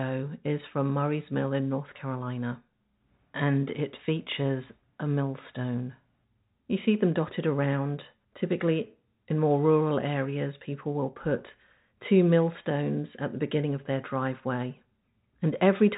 show is from Murray's Mill in North Carolina, and it features a millstone. You see them dotted around. Typically, in more rural areas, people will put two millstones at the beginning of their driveway. And every